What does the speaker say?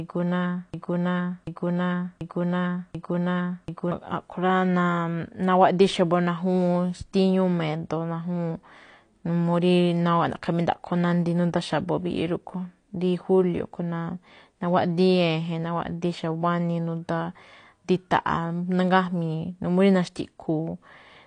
a̱ꞌkhue̱n rá, naguaꞌdi̱í xa̱bo̱ najúwúún xtíñúú me̱do̱ najúwúúnꞌ. N uu rí na̱wa̱ꞌkha̱ mi̱ndaꞌkho nandi nuda xa̱bo̱ mbiꞌi rúꞌkhuo̱n, rí júlio̱, nawaꞌdi̱í e̱je̱n, nawaꞌdi̱í xa̱buanii, nuda ndita̱ꞌa̱ nangámii̱ n uu rí naxtiꞌkhu̱u̱,